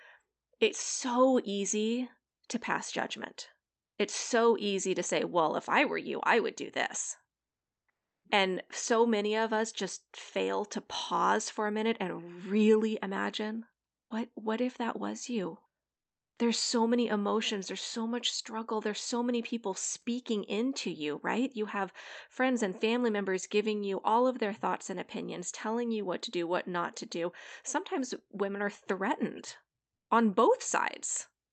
it's so easy to pass judgment. It's so easy to say, well, if I were you, I would do this. And so many of us just fail to pause for a minute and really imagine what, what if that was you? There's so many emotions. There's so much struggle. There's so many people speaking into you, right? You have friends and family members giving you all of their thoughts and opinions, telling you what to do, what not to do. Sometimes women are threatened on both sides